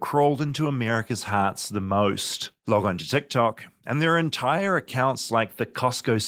crawled into America's hearts the most. Log on to TikTok, and there are entire accounts like the Costco